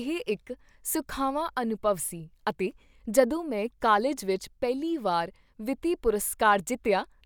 ਇੱਕ ਸੁਖਾਵਾਂ ਅਨੁਭਵ ਸੀ ਅਤੇ ਜਦੋਂ ਮੈਂ ਕਾਲਜ ਵਿੱਚ ਪਹਿਲੀ ਵਾਰ ਵਿੱਤੀ ਪੁਰਸਕਾਰ ਜਿੱਤਿਆ